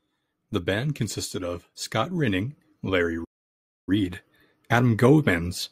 The band consisted of Scott Rinning, Larry Reid, Adam Goemans